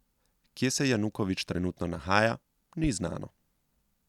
Kje se Janukovič trenutno nahaja, ni znano.